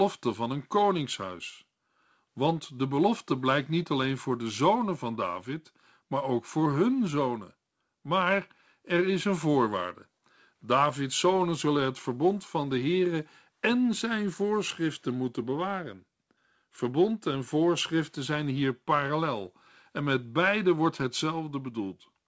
belofte van een koningshuis. Want de belofte blijkt niet alleen voor de zonen van David, maar ook voor hun zonen. Maar er is een voorwaarde. Davids zonen zullen het verbond van de Here en zijn voorschriften moeten bewaren. Verbond en voorschriften zijn hier parallel en met beide wordt hetzelfde bedoeld.